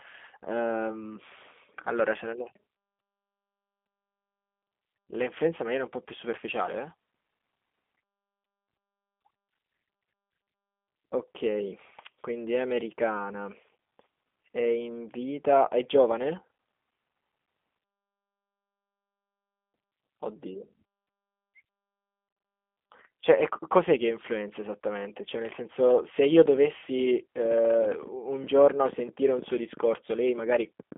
Ehm, allora, c'è la, la influenza in maniera un po' più superficiale, eh? Ok, quindi è americana. È in vita. È giovane? Oddio. Cioè, e co- cos'è che influenza esattamente? Cioè, nel senso, se io dovessi eh, un giorno sentire un suo discorso, lei magari